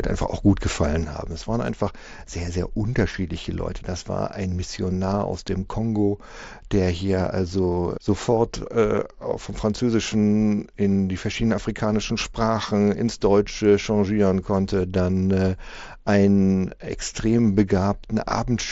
einfach auch gut gefallen haben. Es waren einfach sehr, sehr unterschiedliche Leute. Das war ein Missionar aus dem Kongo, der hier also sofort äh, vom Französischen in die verschiedenen afrikanischen Sprachen ins Deutsche changieren konnte. Dann äh, einen extrem begabten